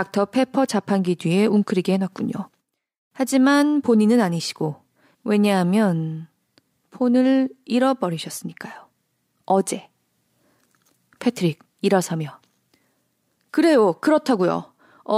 닥터 페퍼 자판기 뒤에 웅크리게 해놨군요. 하지만 본인은 아니시고 왜냐하면 폰을 잃어버리셨으니까요. 어제 패트릭 일어서며 그래요. 그렇다고요.